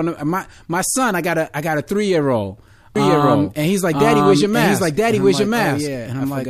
on a, my my son. I got a I got a three year old. Um, and he's like, Daddy, where's your mask? And I'm like, Oh yeah, I forgot.